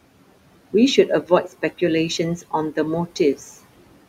we should avoid speculation on the motives